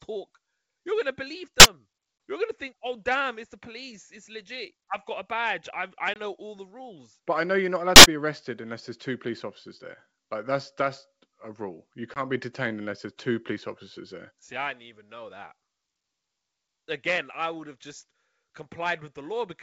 talk, you're gonna believe them. You're gonna think, oh damn, it's the police, it's legit. I've got a badge. I I know all the rules. But I know you're not allowed be arrested unless there's two police officers there. Like that's that's a rule. You can't be detained unless there's two police officers there. See, I didn't even know that. Again, I would have just complied with the law because